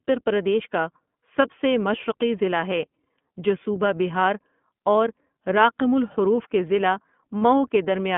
اتر پردیش کا سب سے مشرقی ضلع ہے جو صوبہ بہار اور راقم الحروف کے ضلع مئو کے درمیان